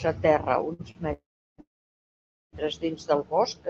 a terra, uns metres dins del bosc,